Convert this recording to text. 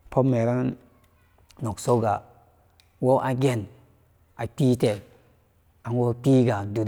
yan nogsoga wóó agen apite anwóó piga duri